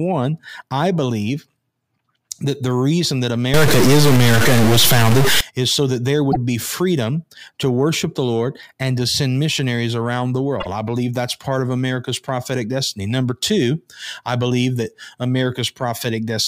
one, I believe that the reason that America is America and it was founded is so that there would be freedom to worship the Lord and to send missionaries around the world. I believe that's part of America's prophetic destiny. Number two, I believe that America's prophetic destiny